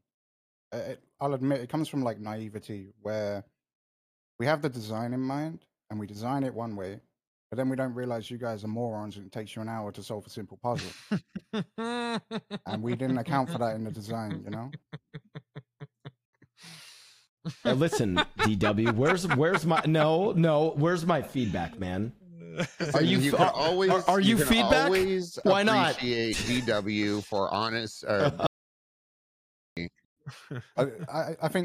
it, I'll admit it comes from like naivety where we have the design in mind and we design it one way but then we don't realize you guys are morons and it takes you an hour to solve a simple puzzle. and we didn't account for that in the design, you know? Hey, listen, DW, where's where's my no, no, where's my feedback, man? Are you, you are, always are, are you, you feedback? Always Why not? DW for honest, uh, uh, I, I, I think